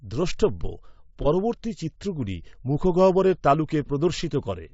দ্রষ্টব্য, পরবর্তী চিত্রগুলি মুখগহ্বরের তালুকে প্রদর্শিত করে।